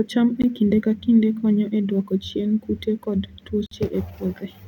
cham e kinde ka kinde konyo e dwoko chien kute kod tuoche e puothe.